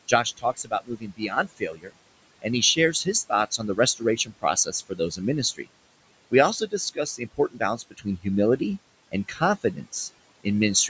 Josh talks about moving beyond failure, and he shares his thoughts on the restoration process for those in ministry. We also discuss the important balance between humility and confidence in ministry